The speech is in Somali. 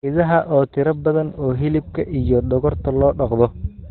Idaha oo tiro badan oo hilibka iyo dhogorta loo dhaqdo.